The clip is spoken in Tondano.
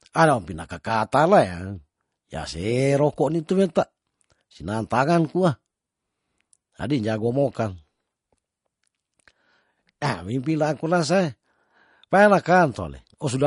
ada mo pindah kakataleien yah se roko nitu weta sinan tangan kwa jadi jago mokang ah wimpilakulase peilakaantole